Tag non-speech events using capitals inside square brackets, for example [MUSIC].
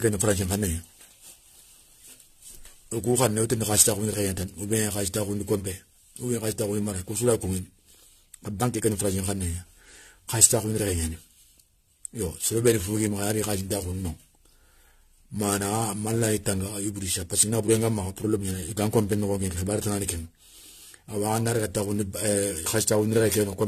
kékéna français nkhané gna, wo kou khané wotini khalissi takhoundi rékhé gna tane oubien khaliss takhoundi konpé, ou khaliss takhoundi mara koussou ray koŋi. Banké kéni français nkhané gna khalissi takhoundi rékhé gnani. Yo soro béni fo gui makha i na dagui khalissi ni ntakhoundi mana malayi tanga iblissa parcek nabouré ŋa makha problémou gnana i ga nkonpé nokho nké khibaré tanani kéŋa. Awa anadaga takhoundi [HESITATION] khalsi takhoundi rékhé ké konpé